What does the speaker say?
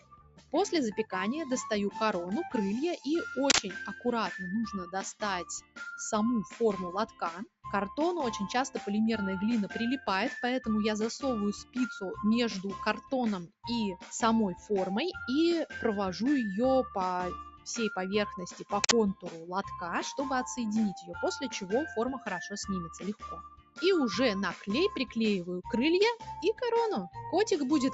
После запекания достаю корону, крылья и очень аккуратно нужно достать саму форму лотка. К картону очень часто полимерная глина прилипает, поэтому я засовываю спицу между картоном и самой формой и провожу ее по всей поверхности по контуру лотка, чтобы отсоединить ее, после чего форма хорошо снимется легко. И уже на клей приклеиваю крылья и корону. Котик будет